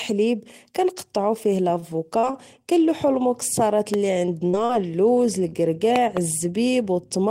الحليب كنقطعو فيه لڤوكا كلوحو المكسارات لي عندنا اللوز الݣرݣاع الزبيب أو التمر